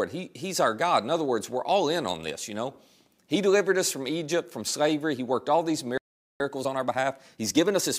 He, he's our God. In other words, we're all in on this, you know. He delivered us from Egypt, from slavery. He worked all these miracles on our behalf. He's given us his